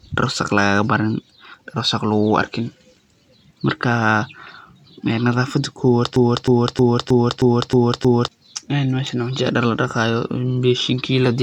dar wasaq lagalabaranin, wasaq lagulaarkin, markaa nadhafat kow xorta een meshanaa waxa ujedha dar ladaqayo, beshinki